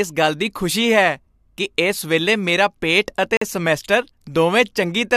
ਇਸ ਗੱਲ ਦੀ ਖੁਸ਼ੀ ਹੈ ਕਿ ਇਸ ਵੇਲੇ ਮੇਰਾ ਪੇਟ ਅਤੇ ਸਮੈਸਟਰ ਦੋਵੇਂ ਚੰਗੀ